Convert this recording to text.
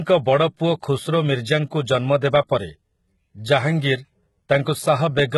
ବଡ଼ ପୁଅ ଖୁସରୋ ମିର୍ଜାଙ୍କୁ ଜନ୍ମ ଦେବା ପରେ ଜାହାଙ୍ଗୀର୍ ତାଙ୍କୁ ଶାହ୍